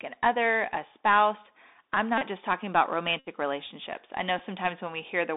other, a spouse, I'm not just talking about romantic relationships. I know sometimes when we hear the